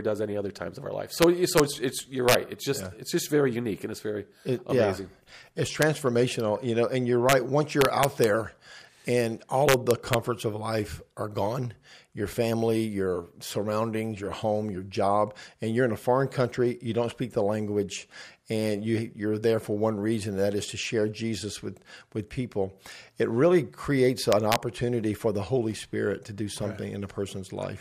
does any other times of our life. So so it's it's you're right. It's just yeah. it's just very unique and it's very it, amazing. Yeah. It's transformational, you know. And you're right. Once you're out there, and all of the comforts of life are gone. Your family, your surroundings, your home, your job, and you're in a foreign country. You don't speak the language, and you you're there for one reason. That is to share Jesus with with people it really creates an opportunity for the Holy Spirit to do something right. in a person's life.